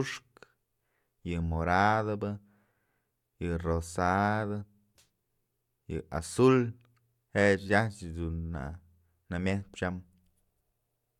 t'suxk, yë moradëbë, yë rosado, yë azul je'e ajtyë dun na jamyet's tyam.